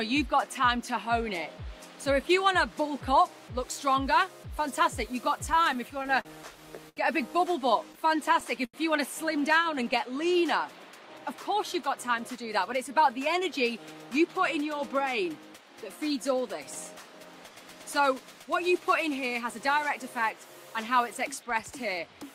you've got time to hone it. So if you wanna bulk up, look stronger, fantastic, you've got time. If you wanna get a big bubble butt, fantastic. If you wanna slim down and get leaner, of course you've got time to do that, but it's about the energy you put in your brain that feeds all this. So what you put in here has a direct effect on how it's expressed here.